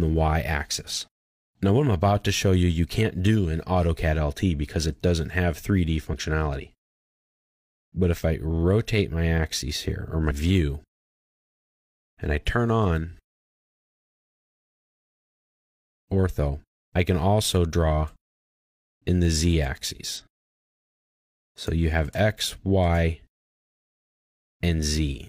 the Y axis. Now what I'm about to show you, you can't do in AutoCAD LT because it doesn't have 3D functionality. But if I rotate my axes here, or my view, and I turn on ortho, I can also draw in the Z axis. So you have X, Y, and Z.